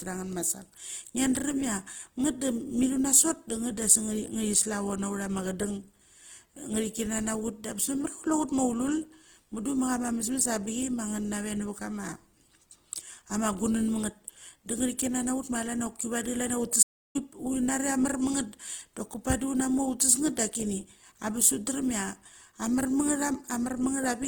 utha ngat masak, nge derem chia ngat da mithu nosat de ngat da se nge thi, nge thi slavo na autha ma chedang, nge chi chena na uth da angebes mamar hia kule chut machulul, mundie ma cha ma mesmes avangbichai ma nge nave nevet kama ama gunang ma ngat de nge chichina na ut ma klan chia vachi klan chia utes u chi nari chia amer me ngat doki vadi u na mu utes ngat dak kini angebes thut derem chia a mer me nge cha